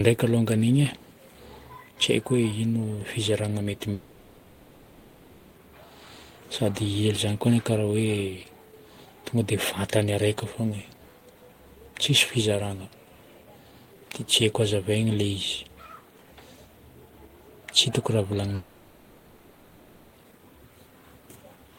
ndraika alongany igny e. Tsy haiko hoe ino fizaragna mety Sady elo zagny koa anie karaha hoe tonga dia vatagny araika fôgna e, tsisy fizaragna. Dia tsy haiko hazavaina ilay izy. Tsy hitako raha volagnina